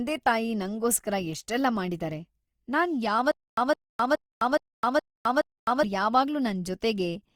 ತಂದೆತಾಯಿ ನಂಗೋಸ್ಕರ ಎಷ್ಟೆಲ್ಲ ಮಾಡಿದಾರೆ.. ನಾನ್ ಯಾವತ್ತಿಗೂ ಯಾವಾಗ್ಲೂ ನನ್ ಜೊತೆಗೇ,